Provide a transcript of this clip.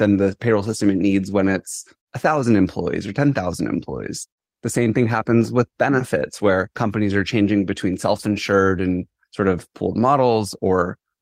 than the payroll system it needs when it's 1000 employees or 10,000 employees. The same thing happens with benefits where companies are changing between self-insured and sort of pooled models or